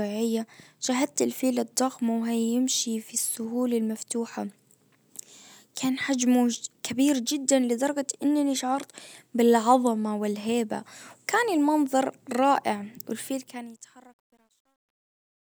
الطبيعية. شاهدت الفيل الضخم وهو يمشي في السهولة المفتوحة. كان حجمه كبير جدا لدرجة انني شعرت بالعظمة والهيبة كان المنظر رائع والفيل كان يتحرك برشاقة